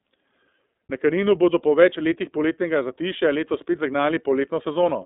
Na Kaninu bodo po več letih poletnega zatišja letos spet zagnali poletno sezono.